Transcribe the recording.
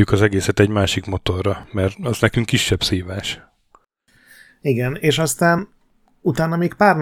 az egészet egy másik motorra, mert az nekünk kisebb szívás. Igen, és aztán utána még pár